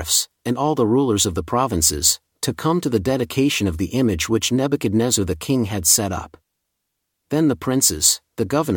and all the rulers of the provinces, to come to the dedication of the image which Nebuchadnezzar the king had set up. Then the princes, the governors,